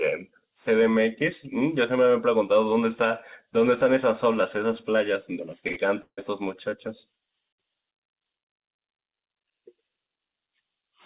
en CDMX, ¿m? X, ¿m? yo siempre me he preguntado dónde está, dónde están esas olas, esas playas de las que cantan estos muchachos.